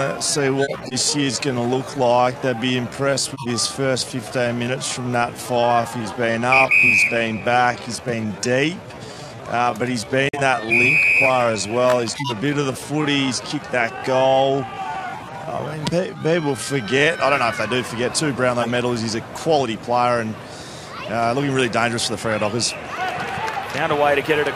to see what this year's going to look like, they'd be impressed with his first 15 minutes from that 5 He's been up, he's been back, he's been deep, uh, but he's been that link player as well. He's got a bit of the footy, he's kicked that goal. I mean, pe people forget, I don't know if they do forget, two Brownlow medals. He's a quality player and uh, looking really dangerous for the Freo Dockers. Found a way to get it